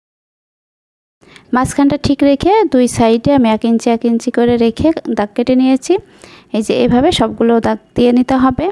মাঝখানটা ঠিক রেখে দুই সাইডে আমি এক ইঞ্চি এক ইঞ্চি করে রেখে দাগ কেটে নিয়েছি এই যে এভাবে সবগুলো দাগ দিয়ে নিতে হবে